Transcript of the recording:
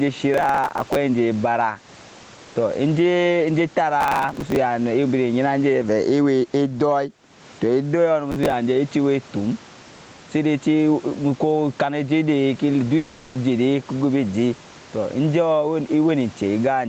edɔi nɔ musu ya nje a ci we tum sene ci ko kani eje dee duk je dei ke go vii je tɔ njɔɔ ewe ne encei e gan